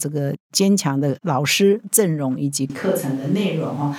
这个坚强的老师阵容以及课程的内。内容哈，